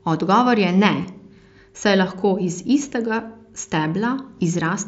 Odgovor je ne, saj lahko iz istega stebla izrastejo